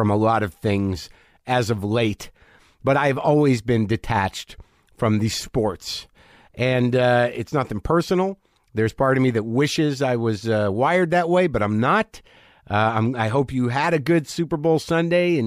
a lot of things as of late, but I've always been detached from these sports, and uh, it's nothing personal. There's part of me that wishes I was uh, wired that way, but I'm not. Uh, I'm, i hope you had a good Super Bowl Sunday and